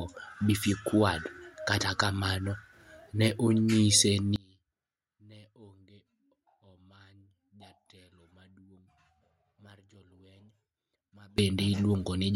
Befeqadu, kata kamano, ne onyise ni bende iluongo ni